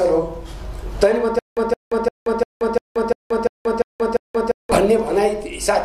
हो तैँले त्यो भन्ने भनाइ